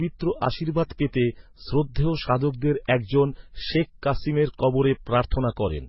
পবিত্র আশীর্বাদ পেতে শ্রদ্ধেয় সাধকদের এক জন, শেখ কাসিমের কবরে প্রার্থনা করেন।